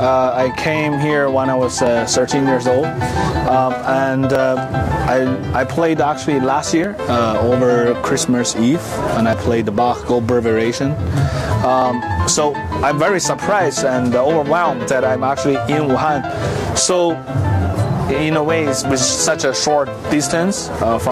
Uh, I came here when I was uh, 13 years old, um, and uh, I, I played actually last year uh, over Christmas Eve, and I played the Bach Goldberg variation. Um, so I'm very surprised and overwhelmed that I'm actually in Wuhan. So in a way with such a short distance uh, from